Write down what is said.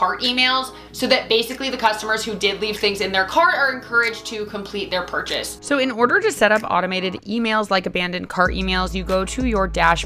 cart emails so that basically the customers who did leave things in their cart are encouraged to complete their purchase. So in order to set up automated emails like abandoned cart emails, you go to your dashboard